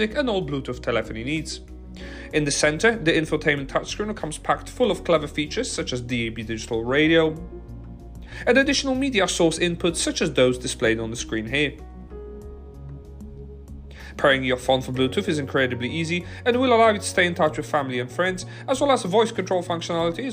and all Bluetooth telephony needs. In the center, the infotainment touchscreen comes packed full of clever features such as DAB digital radio, and additional media source inputs such as those displayed on the screen here. Pairing your phone for Bluetooth is incredibly easy and will allow you to stay in touch with family and friends, as well as voice control functionality is